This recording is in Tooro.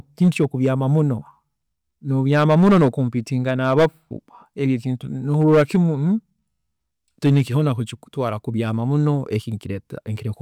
ekintu ky'okubyaama muno, nobyaama muno no competinga nabakwo eki ekintu nooroorra kimu hataine hoona mbere kikukutwaara, kubyaama muno eki nikireeta